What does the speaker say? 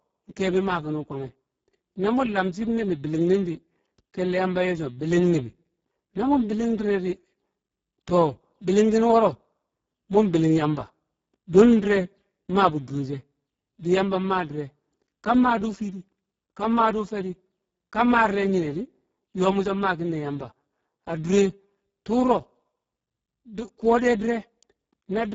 nkebi maakin wu kwangye. Na mun lamshi nibi biling nin di, kei le yamba nye so, biling nibi, na mun biling dire di, to, biling woro, mun bilin gamba don dire mmabu dure she, di yamba nma dire, nmabu dure she, di yamba nma dire, kan ma di wu fiidi, kan ma di wu fedi, kan maa dire nyine di, ye mu so nmaa kin na yamba, a dure tuuro kuwo de dire, na